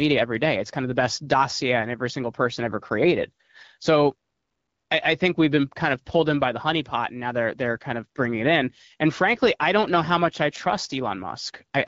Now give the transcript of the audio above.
media every day. It's kind of the best dossier and every single person ever created. So I, I, think we've been kind of pulled in by the honeypot and now they're, they're kind of bringing it in. And frankly, I don't know how much I trust Elon Musk. I,